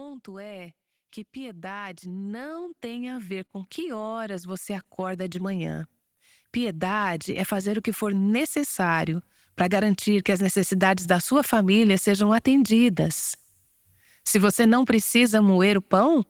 ponto é que piedade não tem a ver com que horas você acorda de manhã. Piedade é fazer o que for necessário para garantir que as necessidades da sua família sejam atendidas. Se você não precisa moer o pão,